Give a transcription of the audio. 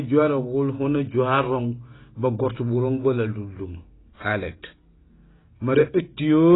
ajuhé arogul ho najuhé arooŋ bagorut burooŋ burooŋ bara alunlum, ho alét. Mara étiyoree;